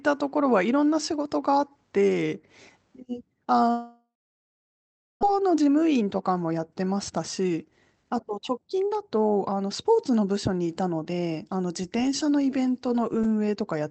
たところはいろんな仕事があって、であ校の事務員とかもやってましたし、あと直近だとあのスポーツの部署にいたので、あの自転車のイベントの運営とかやっ